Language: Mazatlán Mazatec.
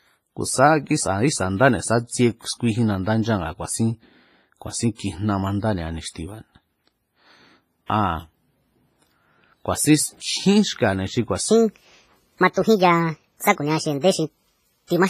ku̱ sá ísa̱ ísa̱ ndáne̱ sá tsíé skúíjín nandá nchá a̱ ku̱a̱sín kijna mandá ni̱a ni̱xtiba̱ne̱ aa̱n kua̱sín nkjín xka̱ne̱ xi ku̱a̱sín matujín yaa sá ku̱nia xi i̱ndé xi